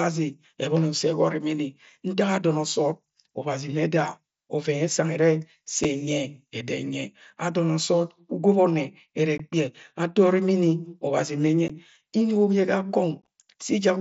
Obazi e̱bọni ẹsẹ ga ọrimini. Ntak adọnọ sọọd Ọbazi mẹ eda ọvẹn yẹ ẹsang ẹrẹ sẹ enyi ẹ, ẹda anyiẹ. Ado̱no̱ sọọd ugọb ọnnẹ ẹrẹ ẹkpi ẹ. Ato ọrimini Ọbazi me ẹnyi ẹ Inugo je̱ ga kọng, sẹ ijak